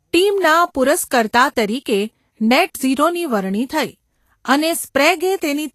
ટીમના પુરસ્કર્તા તરીકે નેટઝીરોની વરણી થઈ, અને સ્પ્રેગે તેની